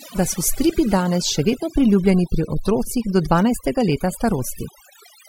da so stripi danes še vedno priljubljeni pri otrocih do dvanajstega leta starosti.